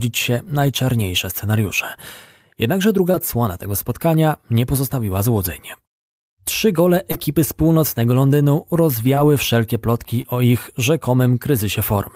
rodzić się najczarniejsze scenariusze. Jednakże druga odsłona tego spotkania nie pozostawiła złudzeń. Trzy gole ekipy z północnego Londynu rozwiały wszelkie plotki o ich rzekomym kryzysie formy.